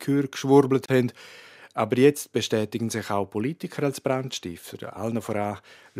Willkür geschwurbelt haben. Aber jetzt bestätigen sich auch Politiker als Brandstifter, allen voran